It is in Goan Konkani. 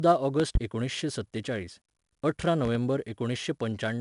ऑगस्ट एकुणीशें सत्तेचाळीस, अठरा नोव्हेंबर एकुणीशें पंचाण्णव